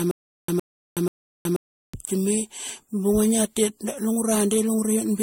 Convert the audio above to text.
mavatki me. Da lungura ut ba